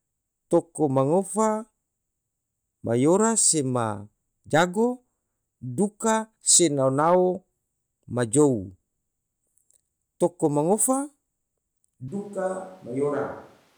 toko mangofa. mayora se ma jago duka se nao nao ma jou toko mangofa duka ma yora